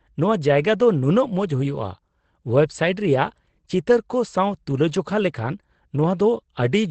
ᱱᱚᱣᱟ ᱡᱟᱭᱜᱟ ᱫᱚ ᱱᱩᱱᱟᱹᱜ ᱢᱚᱡ ᱦᱩᱭᱩᱜᱼᱟ ᱾ ᱳᱣᱮᱵ ᱥᱟᱭᱤᱴ ᱨᱮᱭᱟᱜ ᱪᱤᱛᱟᱹᱨ ᱠᱚ ᱥᱟᱣ ᱛᱩᱞᱟᱹᱡᱚᱠᱷᱟ ᱞᱮᱠᱷᱟᱱ ᱱᱚᱣᱟ ᱫᱚ ᱟᱹᱰᱤ